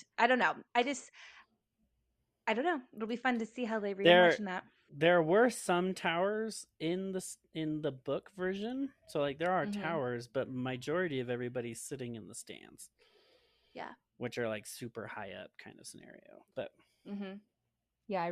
I don't know. I just, I don't know. It'll be fun to see how they reimagine that. There were some towers in the in the book version, so like there are mm-hmm. towers, but majority of everybody's sitting in the stands. Yeah, which are like super high up kind of scenario, but. Mm-hmm. Yeah, I